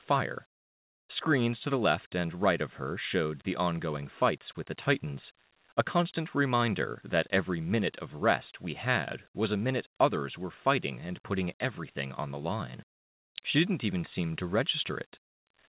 fire. Screens to the left and right of her showed the ongoing fights with the Titans, a constant reminder that every minute of rest we had was a minute others were fighting and putting everything on the line. She didn't even seem to register it